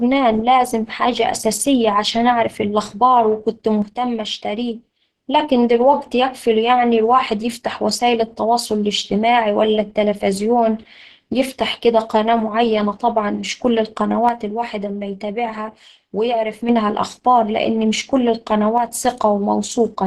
الجورنان لازم حاجة أساسية عشان أعرف الأخبار وكت مهتمة أشتريه، لكن دلوقتي يكفي يعني الواحد يفتح وسايل التواصل الاجتماعي ولا التلفزيون يفتح كدا قناة معينة طبعا مش كل القنوات الواحد أما يتابعها ويعرف منها الأخبار لإن مش كل القنوات ثقة وموثوقة